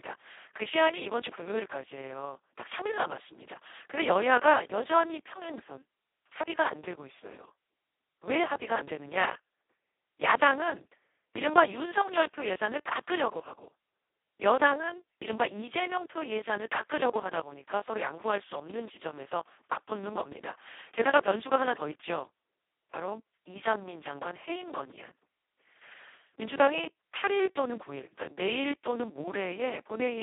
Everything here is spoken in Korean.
그 시한이 이번 주 금요일까지예요. 딱 3일 남았습니다. 근데 여야가 여전히 평행선 합의가 안 되고 있어요. 왜 합의가 안 되느냐? 야당은 이른바 윤석열표 예산을 깎으려고 하고 여당은 이른바 이재명표 예산을 깎으려고 하다 보니까 서로 양보할 수 없는 지점에서 맞붙는 겁니다. 게다가 변수가 하나 더 있죠. 바로 이상민 장관 해임 건의안. 민주당이 8일 또는 9일, 그러니까 내일 또는 모레에 본회의에서